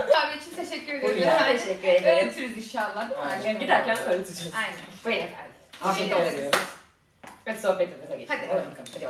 Kahve için teşekkür ederim. Ben teşekkür ederim. Öğütürüz inşallah. Aynen. Giderken şey öğüteceğiz. Aynen. Buyurun efendim. Afiyet olsun. Hadi sohbet edelim. Hadi. Hadi bakalım. Hadi